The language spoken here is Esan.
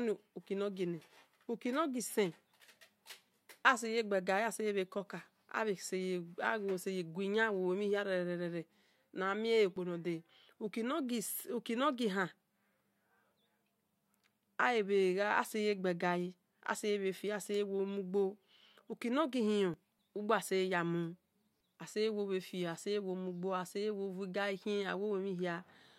oni uki nor gie ner ner uki nor gi sen aseye gbegai aseye koka abhe abhe seyi gui yan luemhi hiare-re-re namiele bhu kponode uki no gie han bhe mugbo uki nor gi hion ugbo aseyi yamu aseye fie aseye mugbo aseye fuigai